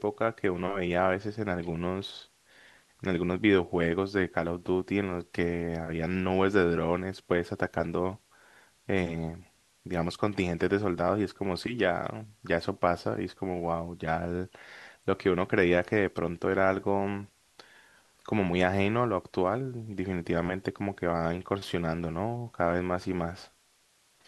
época que uno veía a veces en algunos en algunos videojuegos de Call of Duty en los que habían nubes de drones, pues atacando, eh, digamos, contingentes de soldados y es como, sí, ya, ya eso pasa y es como, wow, ya el- lo que uno creía que de pronto era algo como muy ajeno a lo actual, definitivamente como que va incursionando, ¿no? Cada vez más y más.